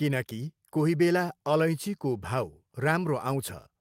किनकि कोही बेला अलैँचीको भाउ राम्रो आउँछ